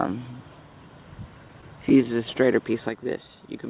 um, if you use a straighter piece like this, you can make a